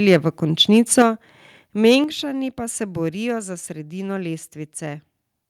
pelje v končnico, Mengšani pa se borijo za sredino lestvice.